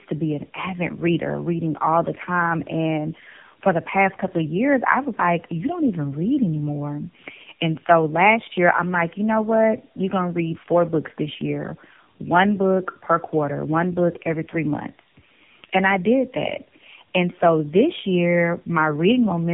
to be an avid reader, reading all the time. And for the past couple of years, I was like, you don't even read anymore. And so last year, I'm like, you know what? You're going to read four books this year, one book per quarter, one book every three months. And I did that. And so this year, my reading